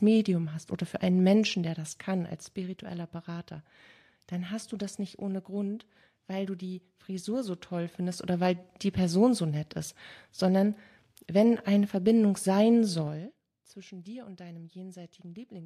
Medium hast oder für einen Menschen, der das kann, als spiritueller Berater, dann hast du das nicht ohne Grund, weil du die Frisur so toll findest oder weil die Person so nett ist, sondern wenn eine Verbindung sein soll zwischen dir und deinem jenseitigen